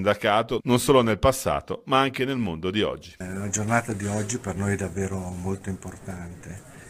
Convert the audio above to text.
sindacato non solo nel passato ma anche nel mondo di oggi. Eh, la giornata di oggi per noi è davvero molto importante,